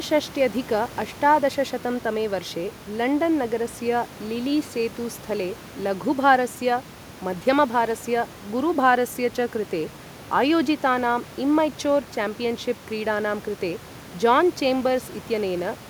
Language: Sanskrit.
सप्तषष्ट्यधिक अष्टादशशतं तमे वर्षे लण्डन् नगरस्य लिली सेतु स्थले लघुभारस्य, मध्यमभारस्य, गुरुभारस्य च कृते आयोजितानाम् इम्मैचोर् चैम्पियन्शिप् क्रीडानां कृते जान् चेम्बर्स् इत्यनेन